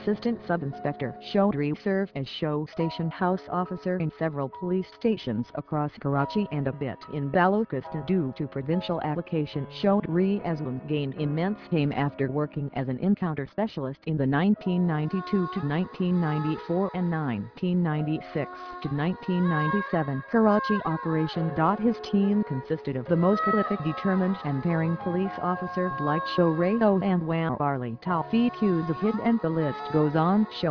Assistant Sub-Inspector. Chowdhury served as SHO station house officer in several police stations across Karachi and a bit in Balochistan due to provincial application. Chowdhury Aslam gained immense fame after working as an encounter specialist in the 1992 to 1990 Four and 1996 to 1997 Karachi operation. His team consisted of the most prolific determined and daring police officers like Shoredo oh and Wambarli Taufi Zahid and the list goes on.